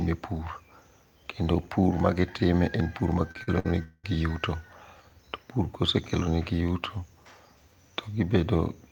pur kendo pur magitimo en pur makelonegi yuto. To pur kosekelonegi yuto to gibedo